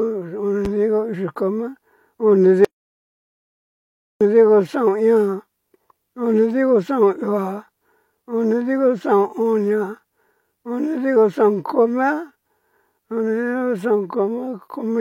onidiko uxi komia, onidiko onidiko xaon iin a, onidiko xaon uu a, onidiko xaon onia, onidiko xaon komia, onidiko xaon komia,